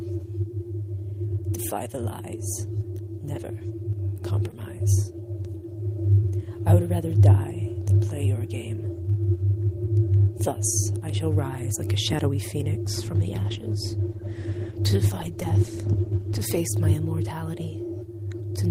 Defy the lies, never I would rather die than play your game. Thus, I shall rise like a shadowy phoenix from the ashes, to defy death, to face my immortality, to